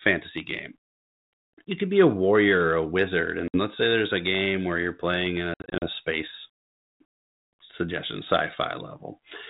fantasy game you could be a warrior or a wizard and let's say there's a game where you're playing in a, in a space suggestion sci-fi level.